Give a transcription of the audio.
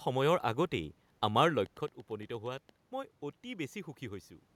সময়ৰ আগতেই আমাৰ লক্ষ্যত উপনীত হোৱাত মই অতি বেছি সুখী হৈছো!